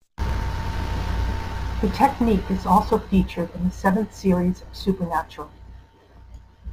The technique is also featured in the seventh series of "Supernatural".